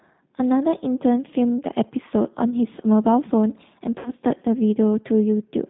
another intern filmed the episode on his mobile phone and posted the video to YouTube